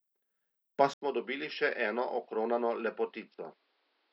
Pa smo dobili še eno okronano lepotico.